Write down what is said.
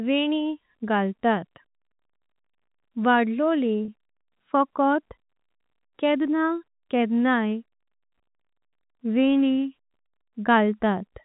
वेण्णी घालतात। व्हडलोलीं फक़त केंदां केंदांई वेण्णी घालतात।